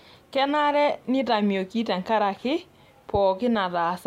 Kenare neitamioki tenkaraki pookin naataasa